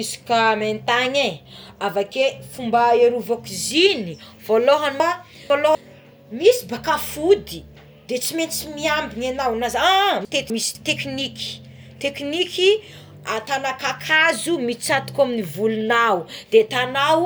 isaky maintany é avakeo fomba iarovako izy igny voalohany maloha misy baka fody de tsy maintsy miambigna egnao an misy tekitekniky tekniky atagnao kakazo mitsatoka amign'ny volinao de ataona